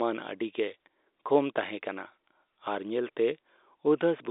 ᱟᱹᱰᱤᱜᱮ ᱠᱚᱢ ᱛᱟᱦᱮᱸᱠᱟᱱᱟ ᱟᱨ ᱧᱮᱞᱛᱮ ᱩᱫᱟᱹᱥ